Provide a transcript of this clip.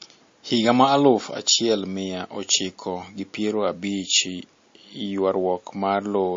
Higa ma aluf achiel mia ochiko gi piero abich ywaruok mar lowo